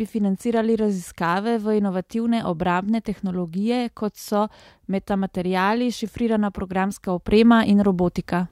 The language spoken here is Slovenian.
bi financirali raziskave v inovativne obrambne tehnologije, kot so metamateriali, šifrirana programska oprema in robotika.